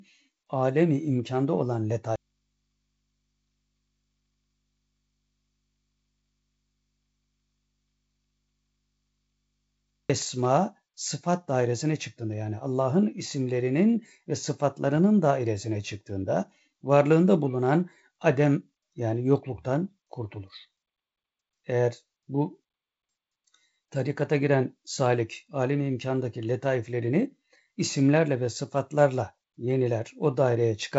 alemi imkanda olan letaifleri, esma, sıfat dairesine çıktığında yani Allah'ın isimlerinin ve sıfatlarının dairesine çıktığında varlığında bulunan adem yani yokluktan kurtulur. Eğer bu tarikata giren salik, alim imkandaki letaiflerini isimlerle ve sıfatlarla yeniler, o daireye